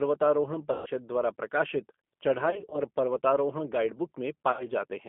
पर्वतारोहण परिषद द्वारा प्रकाशित चढ़ाई और पर्वतारोहण गाइडबुक में पाए जाते हैं।